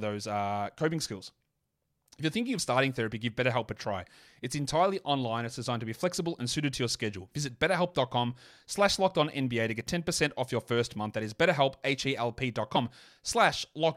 those uh, coping skills if you're thinking of starting therapy, give BetterHelp a try. It's entirely online. It's designed to be flexible and suited to your schedule. Visit betterhelp.com slash locked on NBA to get 10% off your first month. That is betterhelp, H-E-L-P dot com slash locked